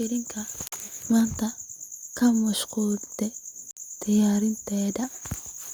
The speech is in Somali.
filimada maanta ka muuqda tiyaatarada